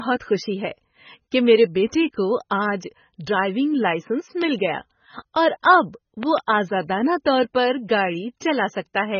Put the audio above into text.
بہت خوشی ہے کہ میرے بیٹے کو آج ڈرائیونگ لائسنس مل گیا اور اب وہ آزادانہ طور پر گاڑی چلا سکتا ہے۔